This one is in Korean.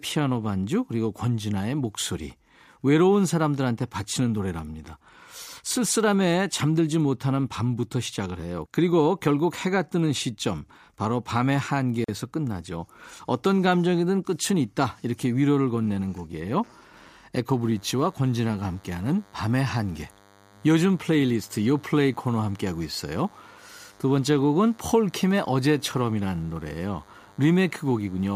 피아노 반주, 그리고 권진아의 목소리. 외로운 사람들한테 바치는 노래랍니다. 쓸쓸함에 잠들지 못하는 밤부터 시작을 해요. 그리고 결국 해가 뜨는 시점, 바로 밤의 한계에서 끝나죠. 어떤 감정이든 끝은 있다. 이렇게 위로를 건네는 곡이에요. 에코브리치와 권진아가 함께하는 밤의 한계. 요즘 플레이리스트 요플레이 코너 함께하고 있어요. 두 번째 곡은 폴킴의 어제처럼이라는 노래예요. 리메이크 곡이군요.